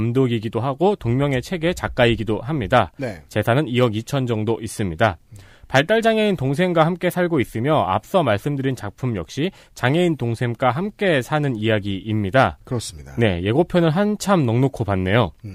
감독이기도 하고 동명의 책의 작가이기도 합니다. 네. 재산은 2억 2천 정도 있습니다. 발달장애인 동생과 함께 살고 있으며 앞서 말씀드린 작품 역시 장애인 동생과 함께 사는 이야기입니다. 그렇습니다. 네, 예고편을 한참 넉넉히 봤네요. 음.